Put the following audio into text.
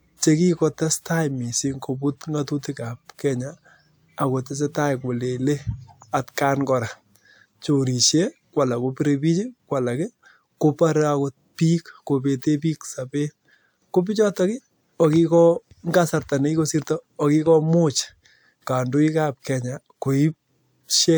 chekikotestai missing kobut ng'atutik ab Kenya ak kotesetai kolele atgan kora, chorse, kwalak kobire biik ii, kwalak kobore agot biik kobeten biik sobet, ko biik choton ii ko kigo en kasarta nekikosirto kokikomuch kandoik ab Kenya koib